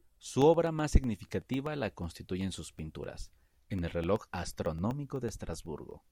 Su obra más significativa la constituyen sus pinturas en el reloj astronómico de Estrasburgo.